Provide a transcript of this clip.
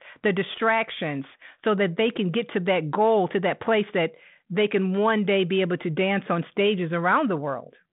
the distractions so that they can get to that goal to that place that they can one day be able to dance on stages around the world